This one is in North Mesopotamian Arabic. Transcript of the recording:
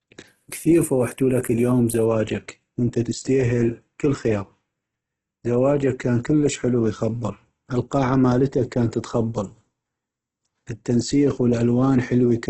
كثيغ فغحتولك اليوم بزواجك وانت تستيهل كل خيغ ، زواجك كان كلش حلو و يخبل ، القاعة مالتك كان تخبل التنسيق والألوان حلوي